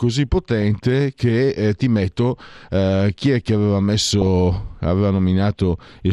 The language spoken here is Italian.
così potente che eh, ti metto eh, chi è che aveva messo aveva nominato il